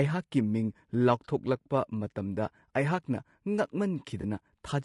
ꯑꯩꯍꯥꯛꯀꯤ ꯃꯤꯡ ꯂꯥꯎꯊꯣꯛꯂꯛꯄ ꯃꯇꯝꯗ ꯑꯩꯍꯥꯛꯅ ꯉꯛꯃꯟꯈꯤꯗꯅ ꯊꯥꯖꯕ